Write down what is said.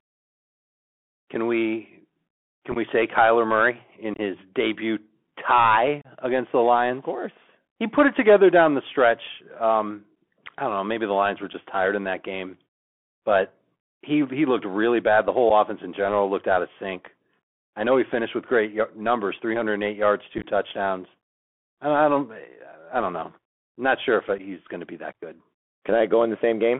Can we can we say Kyler Murray in his debut tie against the Lions. Of course. He put it together down the stretch. Um, I don't know. Maybe the Lions were just tired in that game, but he he looked really bad. The whole offense in general looked out of sync. I know he finished with great y- numbers: 308 yards, two touchdowns. I don't, I don't, I don't know. I'm not sure if he's going to be that good. Can I go in the same game?